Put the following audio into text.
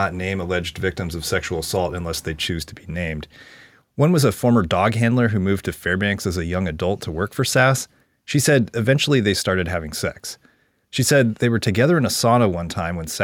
not name alleged victims of sexual assault unless they choose to be named. One was a former dog handler who moved to Fairbanks as a young adult to work for Sass. She said eventually they started having sex. She said they were together in a sauna one time when